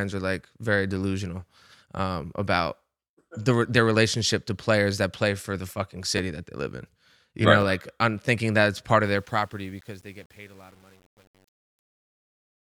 are like very delusional um, about the, their relationship to players that play for the fucking city that they live in. You right. know, like I'm thinking that it's part of their property because they get paid a lot of money to play baseball that they can tell you how